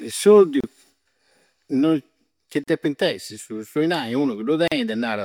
I soldi. No. Chi deppint'essi. Su inai unu, chi du teidi, narada